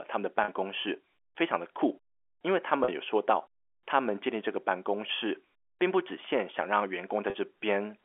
他们的办公室非常的酷，因为他们有说到，他们建立这个办公室，并不只限想让员工在这边